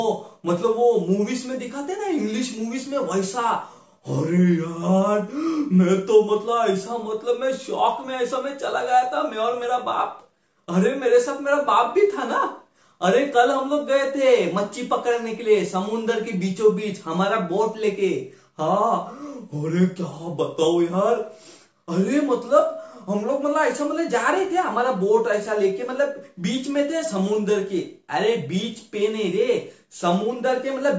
मतलब वो मूवीज में दिखाते ना इंग्लिश मूवीज में वैसा अरे यार मैं तो मतलब ऐसा मतलब मैं शौक में ऐसा मैं चला गया था मैं और मेरा बाप अरे मेरे साथ मेरा बाप भी था ना अरे कल हम लोग गए थे मच्छी पकड़ने के लिए समुन्द्र के बीचों बीच हमारा बोट लेके हाँ अरे क्या बताओ यार अरे मतलब हम लोग मतलब ऐसा मतलब जा रहे थे हमारा बोट ऐसा लेके मतलब बीच में थे समुन्द्र के अरे बीच पे नहीं रे समुन्द्र के मतलब